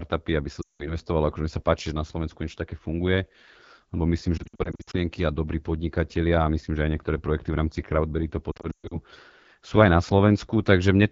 startupy, aby sa investovalo. Akože mi sa páči, že na Slovensku niečo také funguje, lebo myslím, že dobré myšlienky a dobrí podnikatelia a myslím, že aj niektoré projekty v rámci Crowdberry to potvrdzujú, sú aj na Slovensku, takže mne